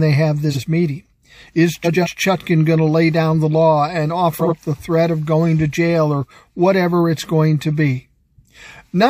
they have this meeting. Is Judge Chutkan going to lay down the law and offer up the threat of going to jail or whatever it's going to be?